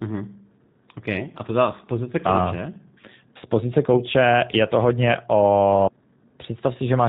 Mm-hmm. OK, a to dá z pozice kouče? Z pozice kouče je to hodně o... Představ si, že máš